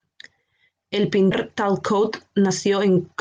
El pintor Pierre Tal Coat nació en